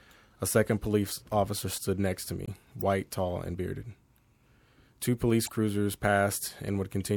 A second police officer stood next to me, white, tall, and bearded. Two police cruisers passed and would continue